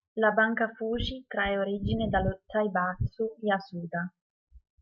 La Banca Fuji trae origine dallo zaibatsu Yasuda.